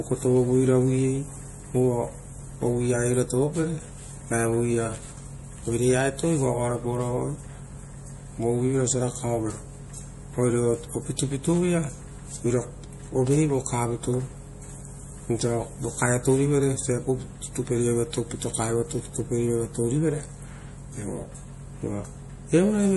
uko tovovieira oira uvuie ra uvui ia oira tovo perera oira ia etoe ra goagoarapaoro avaoi ro uvuovere osia rakaovere. Oire o pitupitu vaia uva oveui vo kavete, osia vokaia tourivere, totopera pitakarava tourivere, evo raivaia